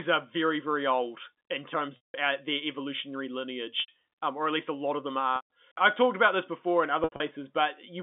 are very, very old in terms our, their evolutionary lineage, um, or at least a lot of them are. I've talked about this before in other places, but you